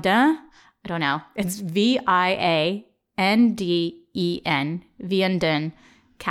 I don't know. It's mm-hmm. V I A N D E N, Vianden